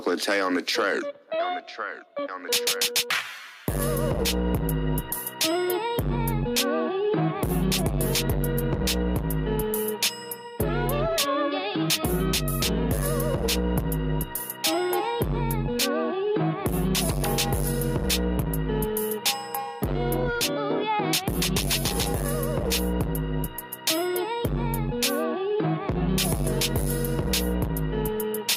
Oakland Tay on the track. On the track. On the track.